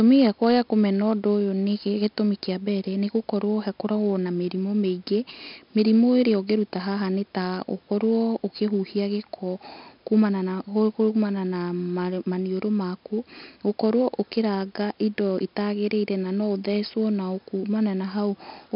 gĩakwa gĩa kũmena ũndũ ũyũ nĩ, gĩtũmi kĩa mbere nĩ gũkorwo hakoragwo na mĩrimu mĩingĩ. Mĩrimũ ĩrĩa ũngĩruta haha nĩ ta ũkorwo ukĩhuhia gĩko kumana na maniũrũ maku, gũkorwo ukĩranga indo itaagĩrĩire na no ũthecwo na kumana na hau